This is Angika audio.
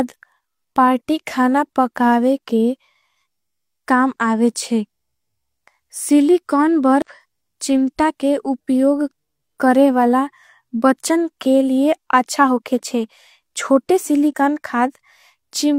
पार्टी खाना पकावे के काम आवेच्छे। सिलिकोन बर्प चिम्टा के उपयोग करेवला बचन के लिए अच्छा। होगेच्छे छोटे सिलिकोन खाद,